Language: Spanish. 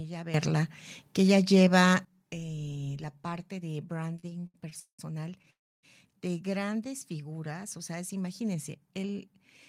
ella, verla, que ella lleva eh, la parte de branding personal de grandes figuras, o sea, imagínense, el